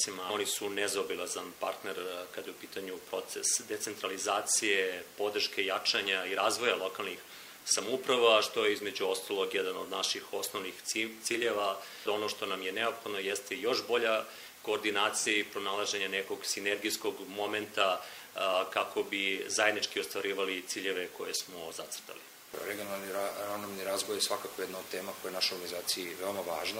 Oni su nezaobilazan partner eh, kada je u pitanju proces decentralizacije, podrške, jačanja i razvoja lokalnih samouprava, što je između ostalog jedan od naših osnovnih ciljeva. Ono što nam je neophodno jeste još bolja koordinacija i pronalaženje nekog sinergijskog momenta eh, kako bi zajednički ostvarivali ciljeve koje smo zacrtali. Regionalni ravnomni razvoj je svakako jedna od tema koja je našoj organizaciji veoma važna,